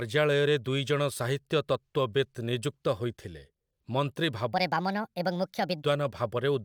କାର୍ଯ୍ୟାଳୟରେ ଦୁଇଜଣ ସାହିତ୍ୟ ତତ୍ତ୍ଵବିତ୍ ନିଯୁକ୍ତ ହୋଇଥିଲେ, ମନ୍ତ୍ରୀ ଭାବରେ ବାମନ ଏବଂ ମୁଖ୍ୟ ବିଦ୍ୱାନ ଭାବରେ